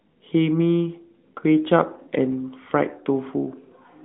Hae Mee Kuay Chap and Fried Tofu